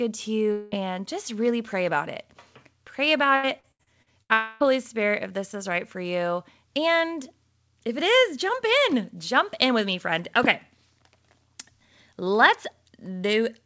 good to you, and just really pray about it. Pray about it. Holy Spirit if this is right for you. And if it is, jump in. Jump in with me, friend. Okay. Let's do